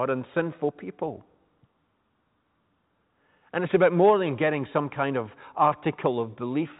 and sinful people. And it's about more than getting some kind of article of belief